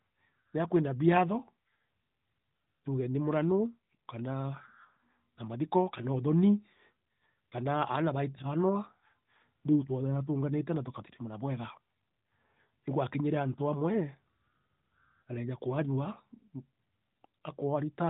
riria kwina biatho, tuuge ni murano kana ta mathiko, kana uthoni, kana aana baitaanwa riu itwethaira tuunganiite na tugatirimana bwega. Igwakinyire antu amwee, areeja kwajua, akuritaya